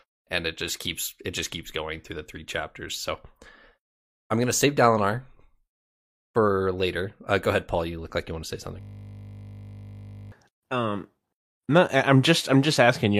and it just keeps it just keeps going through the three chapters. So I'm going to save Dalinar for later. Uh, go ahead Paul, you look like you want to say something. Um no, I'm just I'm just asking